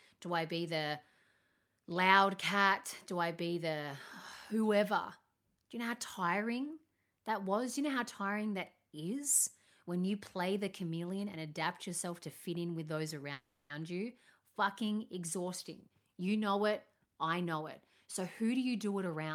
Do I be the loud cat? Do I be the whoever? Do you know how tiring that was? Do you know how tiring that is when you play the chameleon and adapt yourself to fit in with those around you? Fucking exhausting. You know it. I know it. So, who do you do it around?